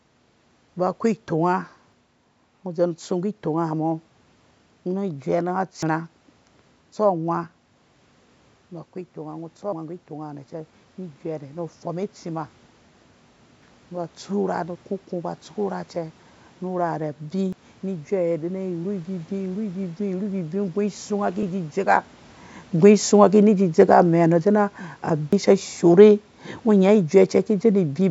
Ba akwgi itonga ngɔ wedzen tsu nggi itɔmgaha mɔnu ijuɛ nga tsirha tsu awha ba akwai itɔnga ngɔ tsu awha nggu itɔngaha nɔ cɛ nu ijuɛha nu fɔme utsima ba tsu rha nu ku uku ba tsuku rha cɛ nu rha bi nu ijuɛ wedzɛn nu rru bibi rrubib rru bibi ngɔ gu suwa kini ni dzidzeka gu isuwa kini dzidzeka amɛ ha nɔ wedzɛn na abi cɛ shorha ngɔ nua ijuɛ cɛ ki dzɛ ni bi